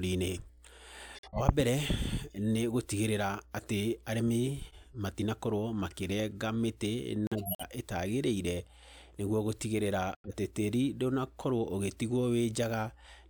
bũrũri-inĩ. Wa mbere, nĩ gũtigĩrĩra atĩ arĩmi matinakorwo makĩrenga mĩtĩ ĩtaagĩrĩire. Nĩguo gũtigĩrĩra atĩ tĩĩri ndũnakorwo ũgĩtigwo wĩ njaga,